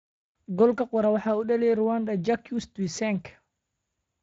Goolka qura waxaa u dhaliyay Rwandan Jacques Tuyisenge.